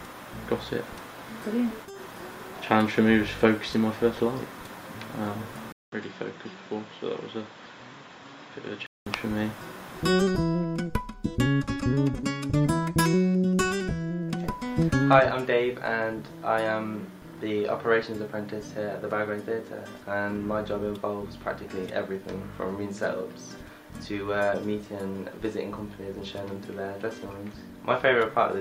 and got it. Brilliant. Challenge for me was focusing my first light. Um, I haven't really focused before so that was a bit of a challenge for me. Hi, I'm Dave and I am the operations apprentice here at the Belgrade Theatre and my job involves practically everything from room setups to uh, meeting visiting companies and showing them to their dressing rooms. My favourite part of the